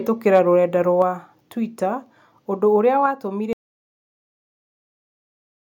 kũhĩtũkĩra rũrenda rũa tũita ũndũ ũria watumire